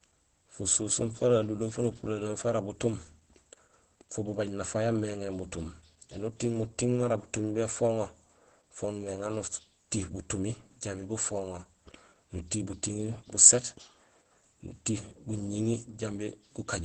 Fususuum fara alunlum faan apurénlo mé fara butuum fababaaj nafa ya méŋé butuum. Aw bétiiŋ mutiiŋ mara butumi bé foŋo fo nuñumé éŋaar nuti butumi jambi bufoŋo. Nuti butumi buséét, nuti guŋiŋi jambi gukajéén.